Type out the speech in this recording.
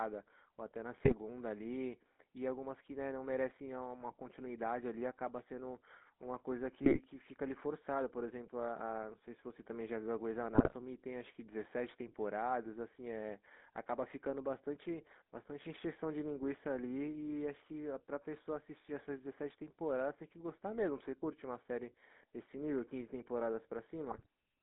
ou até na segunda ali, e algumas que, né, não merecem uma continuidade ali, acaba sendo uma coisa que, que fica ali forçada. Por exemplo, a, a- não sei se você também já viu a Grey's Anatomy, tem acho que 17 temporadas, assim, é, acaba ficando bastante, bastante encheção de linguiça ali, e acho que para pessoa assistir essas 17 temporadas tem que gostar mesmo. Você curte uma série desse nível, 15 temporadas para cima?